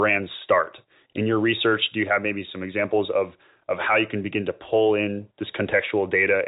brand start? In your research, do you have maybe some examples of of how you can begin to pull in this contextual data